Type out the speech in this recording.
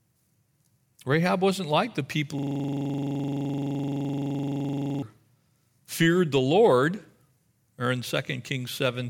Rahab wasn't like the people feared the Lord, or in 2 Kings